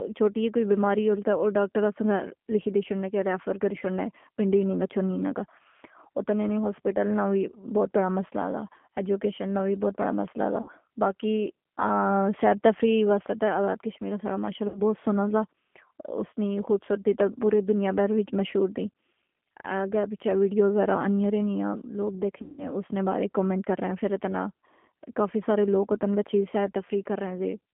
چھوٹی کوئی بیماری ہونی تہ او ڈاکٹراسنگا لکھے دئ شوڑنے کہ ریفر کری شوڑنے، پنڈی نیں گچھو ہی نہ کا۔ اتھے نے نیں ہوسپیٹل نا وی بہت بڑا مسئلہ دا، ایجوکیشن نا وی بہت بڑا مسئلہ دا۔ باقی سیر تفریح واسطے تہ آزاد کشمیر اساڑا ماشاءاللہ بہت سوہنہ دا، اس نی خوبصورتی تہ پوری دنیا بھر وچ مشہوردی۔ اگّے پچھے ویڈیوز وغیرہ آنیاں رہنیاں۔ لوگ دیکھنے، اس نے بارے کومنٹ کرنے۔ فر تہ نہ کافی سارے لوگ اتن گچھی سیر و تفریح کرنے زے.